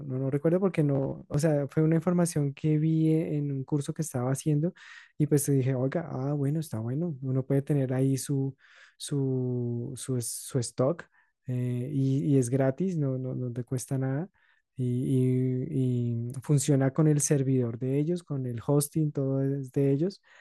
no, no recuerdo porque no, o sea, fue una información que vi en un curso que estaba haciendo y pues dije, oiga, ah, bueno, está bueno, uno puede tener ahí su su, su, su stock eh, y, y es gratis, no, no, no te cuesta nada. Y, y- y funciona con el servidor de ellos, con el hosting, todo es de ellos.